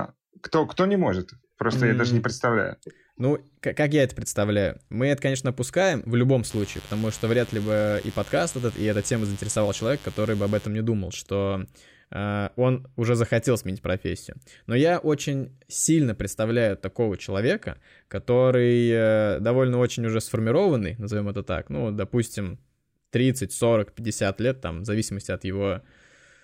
кто, кто не может? Просто я даже не представляю. Ну, как я это представляю? Мы это, конечно, опускаем в любом случае, потому что вряд ли бы и подкаст этот, и эта тема заинтересовал человек, который бы об этом не думал, что Э, он уже захотел сменить профессию. Но я очень сильно представляю такого человека, который э, довольно очень уже сформированный, назовем это так, ну, допустим, 30, 40, 50 лет, там, в зависимости от его